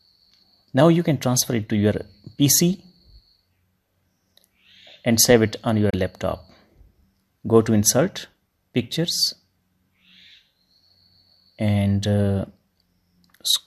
now you can transfer it to your pc and save it on your laptop go to insert pictures and uh, scroll